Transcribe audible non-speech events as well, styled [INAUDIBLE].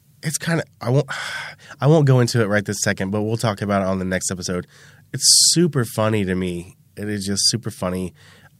It's kind of I won't [SIGHS] I won't go into it right this second, but we'll talk about it on the next episode. It's super funny to me. It is just super funny.